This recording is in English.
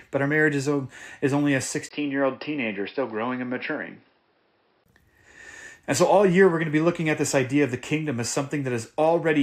but our marriage is, a, is only a 16 year old teenager still growing and maturing. And so, all year, we're going to be looking at this idea of the kingdom as something that is already